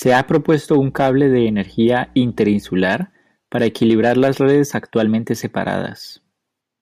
ha propuesto un cable de energía interinsular para equilibrar las redes actualmente separadas.